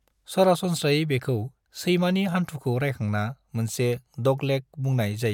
सरासनस्रायै बेखौ सैमानि हान्थुखौ रायखांना मोनसे 'डगलेग' बुंनाय